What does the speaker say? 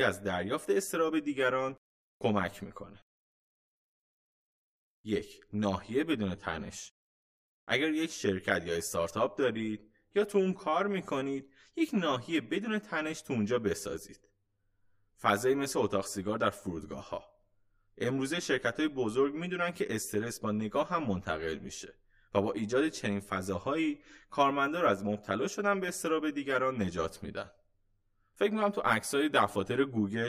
از دریافت استراب دیگران کمک میکنه. یک ناحیه بدون تنش اگر یک شرکت یا استارتاپ دارید یا تو اون کار میکنید یک ناحیه بدون تنش تو اونجا بسازید فضایی مثل اتاق سیگار در فرودگاه ها امروزه شرکت های بزرگ میدونن که استرس با نگاه هم منتقل میشه و با ایجاد چنین فضاهایی کارمندا رو از مبتلا شدن به استراب دیگران نجات میدن فکر میکنم تو های دفاتر گوگل